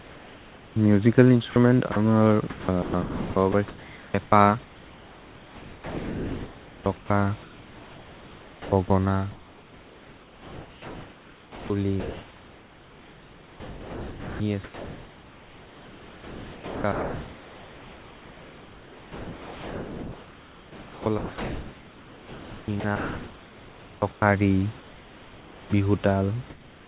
musical instrument अमर् कओबर् पेप, तोक, गोगोन, हुतुलि, बहि एसे, बोर्दल्, खोल् असे, हिन्ग, तोकरि, बिहुतल्,